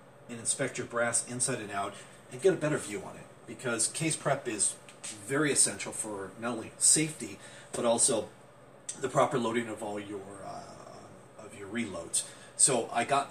and inspect your brass inside and out and get a better view on it because case prep is very essential for not only safety but also the proper loading of all your uh, of your reloads. So I got